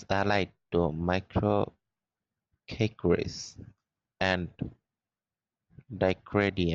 allied to "Microcachrys" and "Dacrydium".